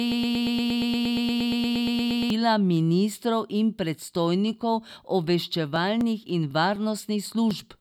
poročila ministrov in predstojnikov obveščevalnih in varnostnih služb.